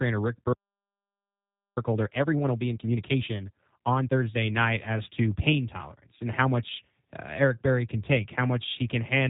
trainer Rick Burkholder. Everyone will be in communication on Thursday night as to pain tolerance and how much uh, Eric Berry can take, how much he can handle.